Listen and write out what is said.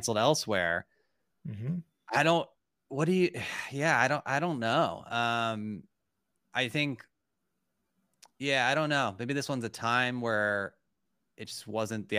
elsewhere mm-hmm. i don't what do you yeah i don't i don't know um i think yeah i don't know maybe this one's a time where it just wasn't the